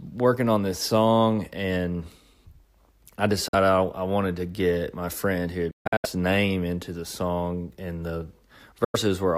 working on this song and I decided I, I wanted to get my friend who had passed name into the song, and the verses were